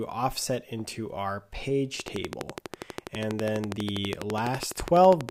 offset into our page table. And then the last 12